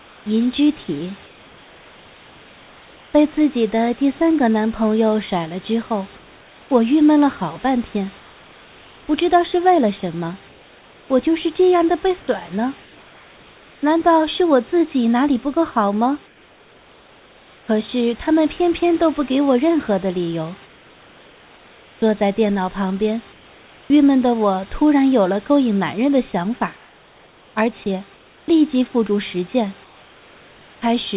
银肢体被自己的第三个男朋友甩了之后，我郁闷了好半天，不知道是为了什么，我就是这样的被甩呢？难道是我自己哪里不够好吗？可是他们偏偏都不给我任何的理由。坐在电脑旁边，郁闷的我突然有了勾引男人的想法，而且立即付诸实践。开始